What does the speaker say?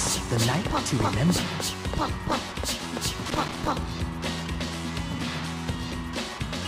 the night to remember.